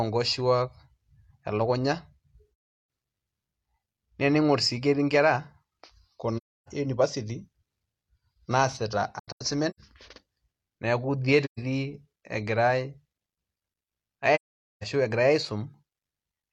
onkoshuak , welukunya naa teningor sii ketii inkera kuna euniversity naasita attachment niaku theater egirae ashu ekigirae asisumenikoni